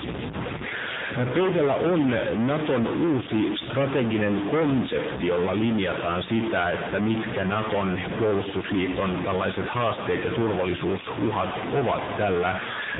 Pöydällä on Naton uusi strateginen konsepti, jolla linjataan sitä, että mitkä Naton puolustusliiton tällaiset haasteet ja turvallisuusuhat ovat tällä